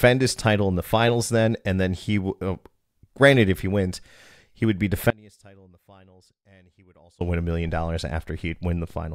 his title in the finals then, and then he will. Uh, granted, if he wins he would be defending win a million dollars after he'd win the finals.